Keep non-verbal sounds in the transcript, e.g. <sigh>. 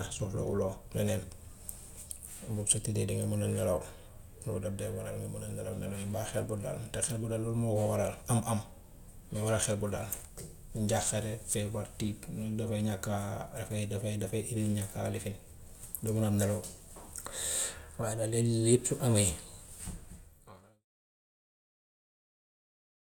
soxlawuloo leneen, kon boog soo tëddee dangay mun a nelaw, loolu daf dee waral nga mun a nelaw nelaw yu baax xel bu dal, te xel bu dal loolu moo ko waral am-am mooy waral xel bu dal, <noise> njàqare, feebar, tiit ñooñu dafay ñàkka dafay dafay dafay indi ñakka lifin doo mun a nelawati. <noise> Waaye nag léegi yii yëpp su amee <noise> mën ngaa gis ne nelaw bu doy dina am, njàqare amut,